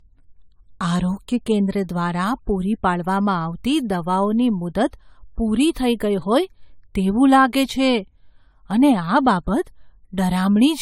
આરોગ્ય કેન્દ્ર દ્વારા પૂરી પાડવામાં આવતી દવાઓની મુદત પૂરી થઈ ગઈ હોય તેવું લાગે છે અને આ બાબત ડરામણી